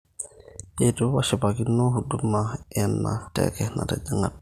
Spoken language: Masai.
eitu ashipakino huduma ena teke natijinga